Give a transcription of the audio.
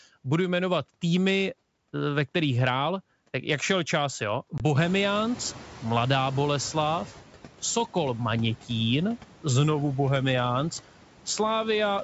budu jmenovat týmy, eh, ve kterých hrál, tak jak šel čas, jo? Bohemians, Mladá Boleslav, Sokol Manětín, znovu Bohemians, Slávia,